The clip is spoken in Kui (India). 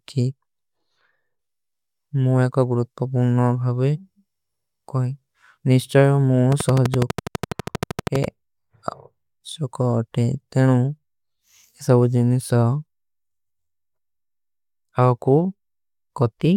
ଦେଖୀ ମୁ ଏକ ଗୁରତ୍ପ ପପୂନ୍ଯୋଂ ଭାଵେ କୋଈ ନିର୍ଧିଷ୍ଟ। ଜଗତୀ ଶିଵା ଗଧା ଏକ ନିର୍ଧିଷ୍ଟ। ଭାଵନା ଚିଂଦା ଜଗତୀ ଶିଵା